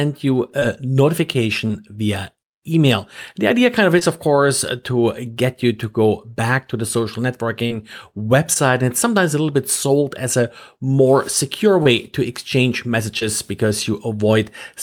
you a notification via email. The idea kind of is, of course, uh, to get you to go back to the social networking website. And sometimes a little bit sold as a more secure way to exchange messages because you avoid